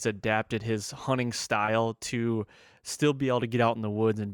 adapted his hunting style to still be able to get out in the woods and